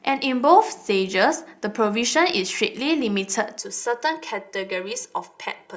and in both the provision is strictly limited to certain categories of pet